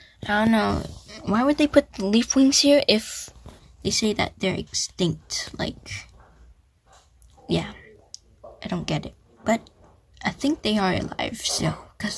I don't know. Why would they put leaf wings here if they say that they're extinct? Like, yeah. I don't get it. But I think they are alive, so, because